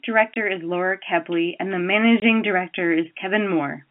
Director is Laura Kepley and the Managing Director is Kevin Moore.